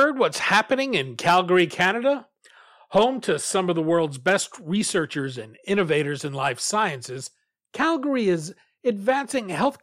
heard what's happening in Calgary, Canada? Home to some of the world's best researchers and innovators in life sciences, Calgary is advancing healthcare